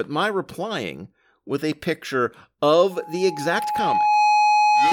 But my replying with a picture of the exact comic with